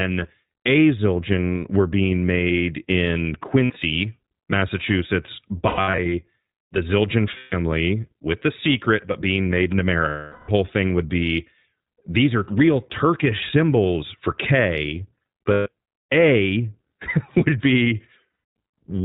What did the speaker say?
then Zildjian were being made in Quincy, Massachusetts, by the Zildjian family with the secret, but being made in America. whole thing would be these are real Turkish cymbals for K a would be